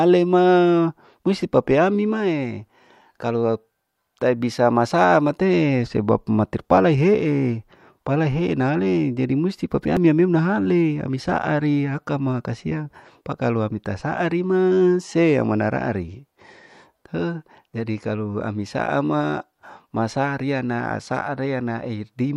ma musti pape ami mae, kalu au taibisa mataa masee sebab matir palai hee, pala heei naale, jadi musti papei ami ameuna alee, ami saari akama kasiang, pa kalu amai ta saari ma semana raari jadi kalu ami saama masaa riana esariana etimba,